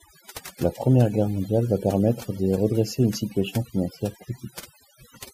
La Première Guerre mondiale va permettre de redresser une situation financière critique.